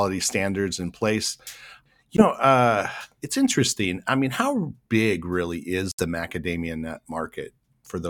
standards in place you know uh, it's interesting i mean how big really is the macadamia nut market for